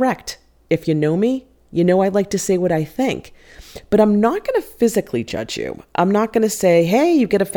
direct. If you know me, you know I like to say what I think. But I'm not going to physically judge you. I'm not going to say, "Hey, you get a